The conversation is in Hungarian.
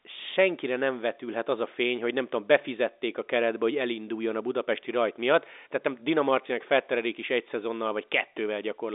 senkire nem vetülhet az a fény, hogy nem tudom, befizették a keretbe, hogy elinduljon a budapesti rajt miatt. Tehát nem Dina Marcinek Fetteredik is egy szezonnal vagy kettővel